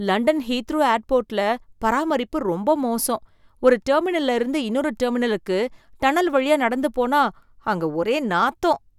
London Heathrow ஏர்போர்ட்ல பராமரிப்பு ரொம்ப மோசம். ஒரு டெர்மினல்ல இருந்து இன்னொரு டெர்மினலுக்கு டனல் வழியா நடந்து போனா அங்க ஒரே நாத்தம்